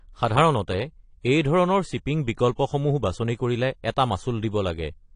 সাধাৰণতে, এই ধৰণৰ শ্বিপিং বিকল্পসমূহ বাছনি কৰিলে এটা মাচুল দিব লাগে।